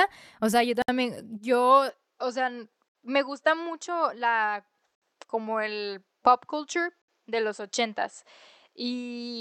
o sea, yo también, yo, o sea, me gusta mucho la, como el pop culture de los ochentas. Y